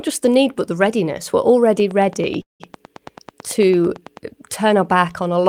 just the need but the readiness. We're already ready to turn our back on a lot